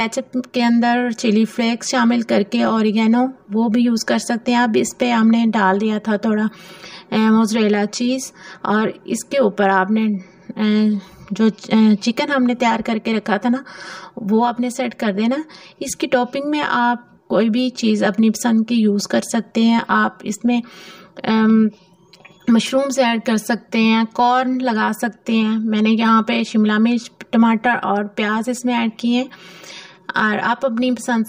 के अंदर chilli flakes शामिल करके औरगेनो वो भी यूज़ कर सकते हैं आप इस पर हमने डाल दिया था थोड़ा मोजरेला चीज़ और इसके ऊपर आपने जो चिकन हमने तैयार करके रखा था ना वो आपने सेट कर देना इसकी टॉपिंग में आप कोई भी चीज़ अपनी पसंद की यूज़ कर सकते हैं आप इसमें मशरूम्स ऐड कर सकते हैं कॉर्न लगा सकते हैं मैंने यहाँ पे शिमला मिर्च टमाटर और प्याज इसमें ऐड किए हैं और आप अपनी पसंद